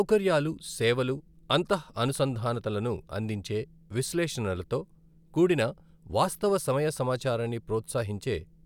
సౌకర్యాలు, సేవలు, అంతఃఅనుసంధానతలను అందించే, విశ్లేషణలతో కూడిన వాస్తవ సమయ సమాచారాన్ని ప్రోత్సహించే